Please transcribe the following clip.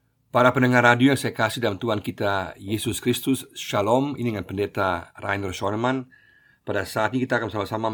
Para pendengar radio yang saya kasih dalam Tuhan kita Yesus Kristus, Shalom, ini dengan pendeta Rainer Schoenemann Pada saat ini kita akan sama-sama